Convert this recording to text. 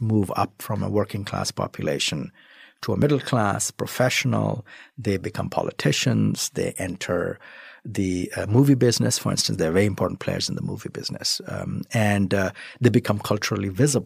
move up from a working class population to a middle class, professional, they become politicians, they enter the uh, movie business, for instance, they're very important players in the movie business, um, and uh, they become culturally visible,